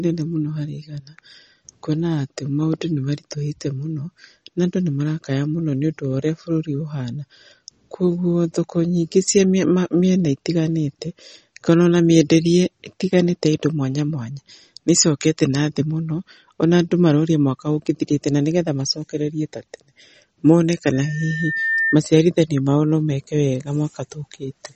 kĩnene harĩ igana, kũona atĩ maũndũ nĩ marĩtũhĩte mũno, na andũ nĩ marakaya mũno nĩ ũndũ wa ũrĩa bũrũri ũhana, kwogowo thoko nyingĩ cia miena itĩganĩte, kana mĩenderie ya indo itĩganĩte mwanya mwanya nĩ icokete na thĩ mũno, ona andũ nĩ maraũrĩa mwaka ũgĩthirite na nĩ getha macokorerie ta tene, mone kana hĩhĩ maciarithanĩo mao nũ meke wega mwaka tũkĩte.